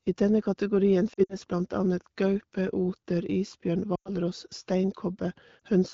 I denne kategorien finnes blant annet gaupe, oter, isbjørn, hvalross, steinkobbe,